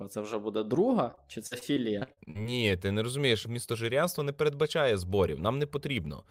Це вже буде друга чи це філія? Ні, ти не розумієш. Місто жирянство не передбачає зборів. Нам не потрібно.